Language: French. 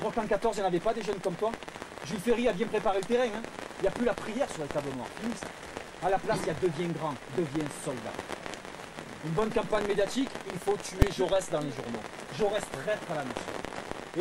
crois qu'en 14, il n'y en avait pas des jeunes comme toi Jules Ferry a bien préparé le terrain. Hein. il n'y a plus la prière sur le table noir. À la place, il y a deviens grand, deviens soldat. Une bonne campagne médiatique, il faut tuer Jaurès dans les journaux. Jaurès traître à la maison.